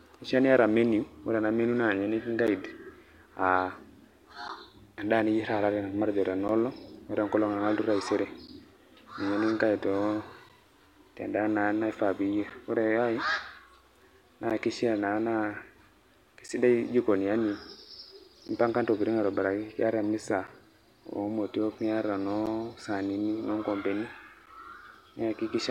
kishaa niata menu, ore ena menu naa ninye niki guide endaa niyier taata matejo tenoolong, o tenkolong nalotu taisere. Ninye niki guide tendaa naa naifaa piyier. Ore ai, na kishaa naa naa kesidai jikoni yani impanga ntokiting aitobiraki. Iyata emisa omotiok, niata enoo sanini, nonkompeni, niakikisha